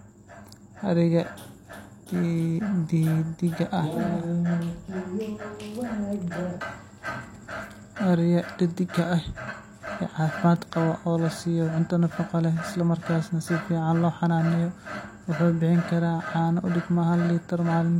iyadoo xilliyada gu'ga iyo dayrta ay caanuhu badan karaan. Intaa waxaa dheer, hadba nooca ari ee la hadlayo, tusaale ahaan